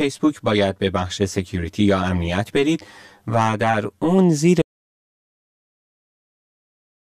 فیسبوک باید به بخش سکیوریتی یا امنیت برید و در اون زیر